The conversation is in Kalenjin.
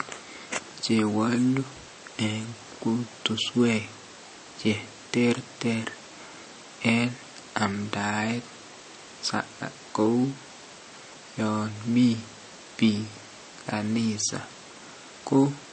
chewolu eng' kutuswek cheterter en amdaet kou yon mii biik kanisa